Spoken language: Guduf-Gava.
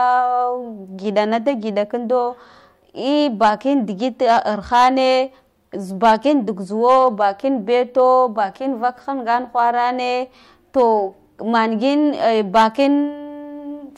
daa ngidana da ngida kindo ehh bakin digid arhane zuba bakin dig zuwo bakin beto bakin vak khingan wharene to mangin ehh bakin